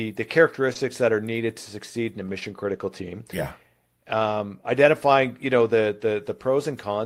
the characteristics that are needed to succeed in a mission critical team. Yeah. Um, identifying, you know, the the the pros and cons,